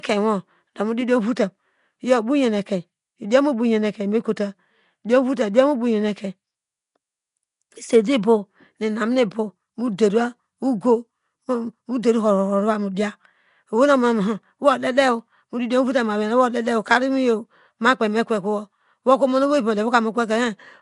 ekein wo woma didiom votan iyo oboyen ekein mekota idiom votam idiom obeye eken isen nu ibor inam nu ibor moder ogu moder horhor modiya owei no omon wo no wo dede mu didiom votam aweiyena okurweiyo makpei mekwe woka omon oweivivi modiye woka mokweke